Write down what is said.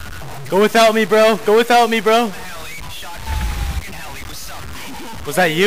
Oh, Go without me, bro. Go without me, bro. Was that